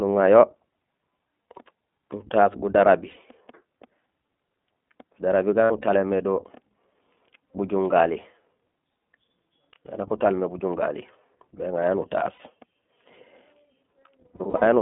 nuŋayo nutaas gadarabi; gudarabi gaan utalémé do bujungali; ga nak utaal mé bujungali, béŋayo nutaas, nuŋa yo